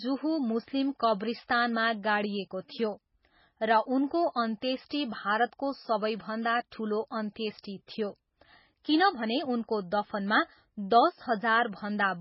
जुहु मुस्लिम कब्रिस्तानमा गाडिएको थियो र उनको अन्त्येष्टि भारतको सबैभन्दा ठुलो अन्त्येष्टि थियो किनभने उनको दफनमा दस हजारभन्दा